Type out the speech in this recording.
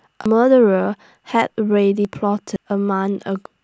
A murdera had already plotted A mon ago